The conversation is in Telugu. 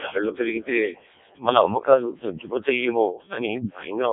ధరలు పెరిగితే మన అమ్మకాలు తగ్గిపోతాయేమో అని భయంగా